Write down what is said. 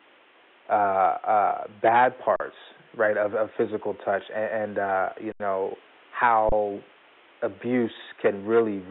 uh, uh, bad parts, right, of, of physical touch, and, and uh, you know how abuse can really